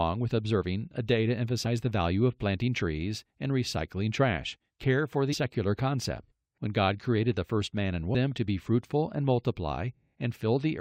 wrong with observing a day to emphasize the value of planting trees and recycling trash. Care for the secular concept. When God created the first man and them to be fruitful and multiply, and fill the